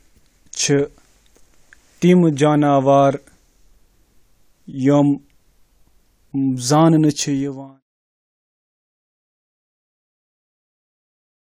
چِھ آبس پیٹھ پکنٕچ صلٲحیت خٲطرٕہ زاننہٕ یوان، بشمول آبہٕ سٹرائیڈرز،